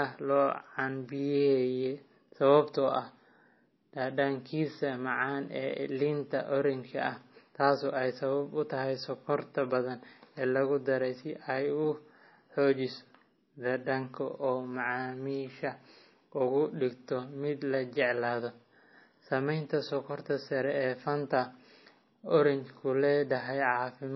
loo caanbixiyey sababtoo ah dhadhankiisa macaan ee liinta oranji ah, taasoo ay sabab u tahay sonkorta badan ee lagu daray si ay u xoojiso dhadhanka oo macaamiisha uga dhigto mid la jeclaado. Saameynta sonkorta sare ee Fanta Orange ku leedahay caafimaadka